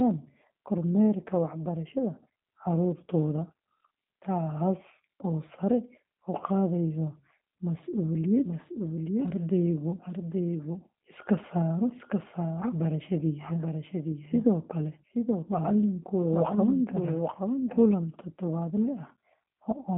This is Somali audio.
kormeerka waxbarashada carruurtooda, taasoo sare u qaadaysa masuuliyadda ardaygu iska saaro waxbarashadiisa, sidoo kale, macallinku wuxuu qaban karaa kulan toddobaadle ah oo